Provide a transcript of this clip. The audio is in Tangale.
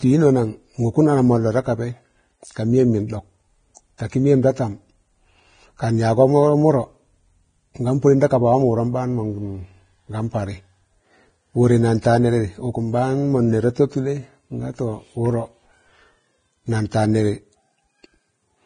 ịnọ nang? nwọkụn ana mọllọ da kabẹị ka mịyẹm mịn ɗọk takị mịyẹm da tam kam yagungo mụrọ, ngaan pọd da kaba wamọ wụrụm baan mọn gan parị wụrị nang taan nẹirị ụkụm baan mọ nẹg da tọb tụlaị nga tọ wụrọ nan taan nẹrị